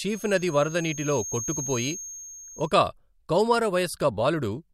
షీఫ్ నది వరద నీటిలో కొట్టుకుపోయి ఒక కౌమారవయస్క బాలుడు